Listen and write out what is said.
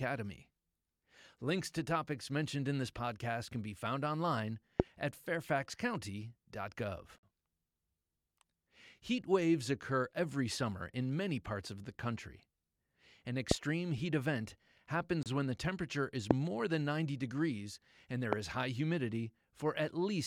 Academy. Links to topics mentioned in this podcast can be found online at fairfaxcounty.gov. Heat waves occur every summer in many parts of the country. An extreme heat event happens when the temperature is more than 90 degrees and there is high humidity for at least